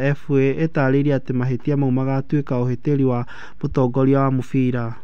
FA, ĩtaarĩirie atĩ mahĩtia mau magatuĩka 'ũhĩtĩri wa mũtongoria wa mũbira.'